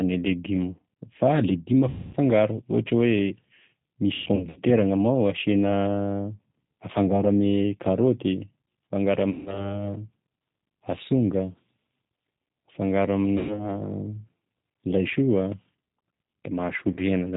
gne legimo, fa legimo hafangafangaro, ohatra hoe misy pomme de terre a gn'amignao, asia na hafangaro ame karaoty, hafangaro atsonga, na hafangaro amina laisoa, da mahasolo hena